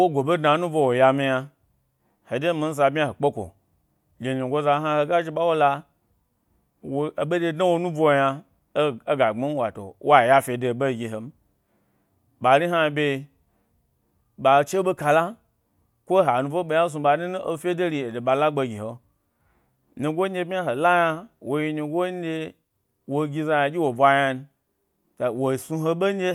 go ɓe cha enube wo yam yna he ɗye minsa ɓanya he kpeko, dye nyigo za hna he zhi ɓa wo la, wo, ɓe ɗye dna wo nubo yna ẻ ẻ ga gbmi m wato wa yakpe eɓegi hen. Ɓari hna bye ɓa che ɓe kaka ko ha nubo ɓi yna snu ɓa nimi efye deri a ɗye ɓa la’gbe gi he nyigo ɗye bmya he la yna, wo yi nyigo ndye wo gi za ynadyi wo. Bwa yon, wo snu he ɓe ndye